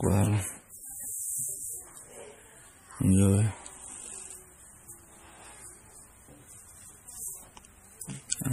koa rroho.